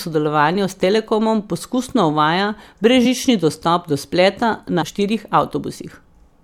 sodelovanju s Telekomom poskusno uvaja brezžični dostop do spleta štirih avtobusih.